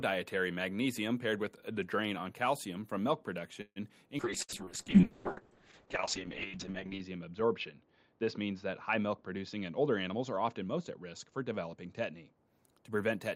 dietary magnesium paired with the drain on calcium from milk production increases risk even more. Calcium aids in magnesium absorption. This means that high milk producing and older animals are often most at risk for developing tetany. To prevent tetany